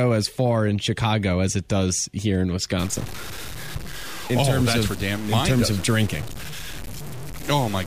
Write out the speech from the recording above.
go as far in Chicago as it does here in Wisconsin. In oh, terms of damn, in terms doesn't. of drinking. Oh my